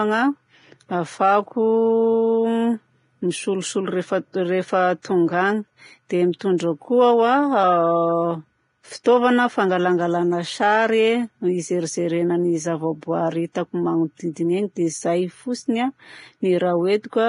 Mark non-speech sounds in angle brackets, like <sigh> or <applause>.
ahafahako <hesitation> misolosolo rehefa t- rehefa tonga agny. Dia mitondra koa aho a <hesitation> fitaovana fangalangalana sary hijerijerena ny zavaboary hitako magnodidina eny dia zay fotsiny a ny raha hoentiko a